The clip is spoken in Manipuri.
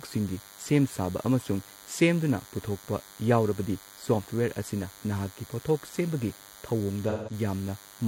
ꯄꯣꯠꯊꯣꯛꯁꯤꯡꯒꯤ ꯁꯦꯝꯁꯥꯕ ꯑꯃꯁꯨꯡ ꯁꯦꯝꯗꯨꯅ ꯄꯨꯊꯣꯛꯄ ꯌꯥꯎꯔꯕꯗꯤ, ꯁꯣꯐꯋꯦꯌꯔ ꯑꯁꯤꯅ ꯅꯍꯥꯛꯀꯤ ꯄꯣꯠꯊꯣꯛ ꯁꯦꯝꯕꯒꯤ ꯊꯧꯑꯣꯡꯗ ꯌꯥꯝꯅ